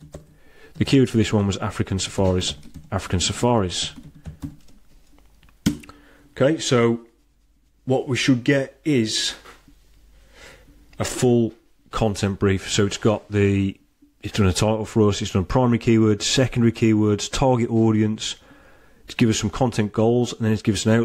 The keyword for this one was African safaris. African safaris. Okay, so what we should get is a full content brief. So it's got the it's done a title for us, it's done primary keywords, secondary keywords, target audience, it's give us some content goals, and then it's give us an